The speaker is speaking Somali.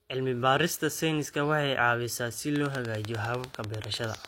Cilmi-baarista sayniska waxay caawisaa si loo hagaajiyo hababka beerashada.